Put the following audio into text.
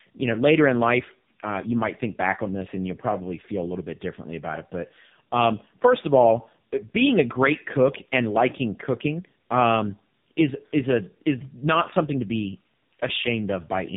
you know, later in life, uh, you might think back on this and you'll probably feel a little bit differently about it. But um, first of all, being a great cook and liking cooking um, is is a is not something to be ashamed of by any